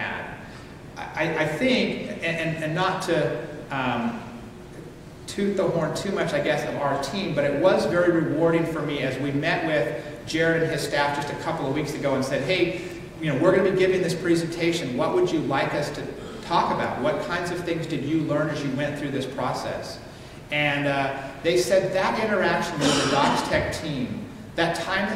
had. I, I think, and, and not to um, toot the horn too much, I guess, of our team, but it was very rewarding for me as we met with Jared and his staff just a couple of weeks ago and said, hey, you know, we're going to be giving this presentation. What would you like us to talk about? What kinds of things did you learn as you went through this process? And uh, they said that interaction with the Docs Tech team, that time that